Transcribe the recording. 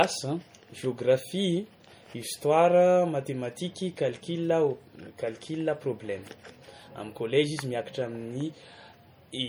géographie, histoire, matematiky, calcul o- calcul, problème; am'collège izy miakatra amin'ny i